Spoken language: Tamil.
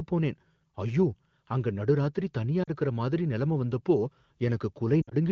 போனேன், ஐயோ, அங்க நடுராத்திரி தனியா இருக்கிற மாதிரி நிலமை வந்தப்போ எனக்கு குலை